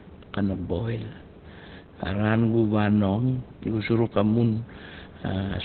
boil. A raan gu vanong, gu amun